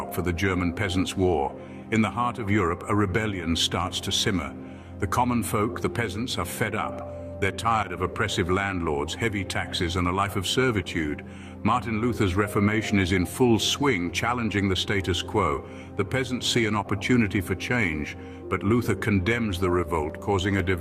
for the German Peasants' War. In the heart of Europe, a rebellion starts to simmer. The common folk, the peasants, are fed up. They're tired of oppressive landlords, heavy taxes and a life of servitude. Martin Luther's Reformation is in full swing, challenging the status quo. The peasants see an opportunity for change, but Luther condemns the revolt, causing a